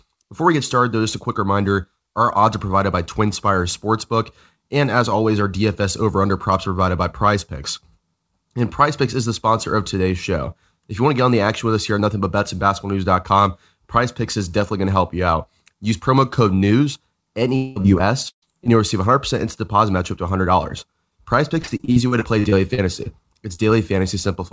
Before we get started, though, just a quick reminder our odds are provided by TwinSpire Sportsbook. And as always, our DFS over under props are provided by Prize Picks. And Prize Picks is the sponsor of today's show. If you want to get on the action with us here nothing but bets and basketballnews.com, Prize Picks is definitely going to help you out. Use promo code NEWS, N E W S, and you'll receive 100% instant deposit match up to $100. Prize Picks the easy way to play daily fantasy. It's daily fantasy simplified.